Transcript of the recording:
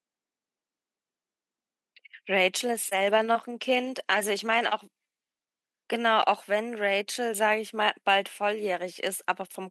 Rachel ist selber noch ein Kind. Also ich meine, auch Genau, auch wenn Rachel, sage ich mal, bald volljährig ist, aber vom